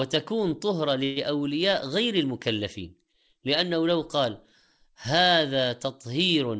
وتكون طهرة لأولياء غير المكلفين لأنه لو قال هذا تطهير